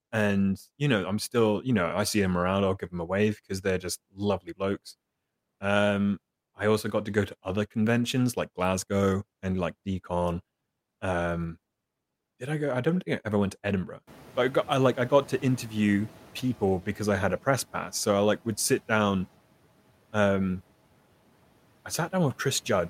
And, you know, I'm still, you know, I see them around, I'll give them a wave because they're just lovely blokes. Um, I also got to go to other conventions like Glasgow and like Decon. Um, did I go? I don't think I ever went to Edinburgh, but I got, I like, I got to interview people because I had a press pass. So I like would sit down. Um, I sat down with Chris Judge.